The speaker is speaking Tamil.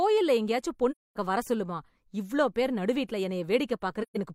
கோயில்ல எங்கேயாச்சு பொண்ணு பாக்க வர சொல்லுமா, இவ்ளோ பேர் நடு வீட்ல என்னய வேடிக்கை பாக்றது எனக்குப்